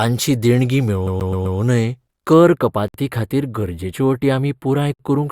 तांची देणगी मेळूनय कर कपातीखातीर गरजेच्यो अटी आमी पुराय करूंक शकले नात.